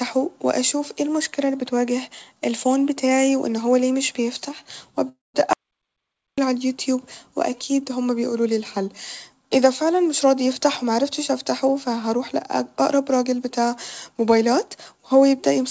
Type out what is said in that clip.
أفتحه وأشوف ايه المشكلة اللي بتواجه الفون بتاعي وإن هو ليه مش بيفتح وأبدأ ع اليوتيوب وأكيد هما بيقولو لي الحل ، اذا فعلا مش راضي يفتح ومعرفتش افتحه فهروح لأٌق- أقرب راجل بتاع موبايلات وهو يبدأ يمسك